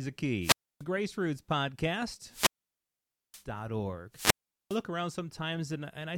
Brueseke Grace Roots podcast graceroots.org. look around sometimes and, and I